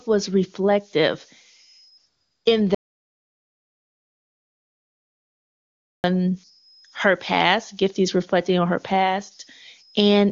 was reflective in on her past. Gifty is reflecting on her past. And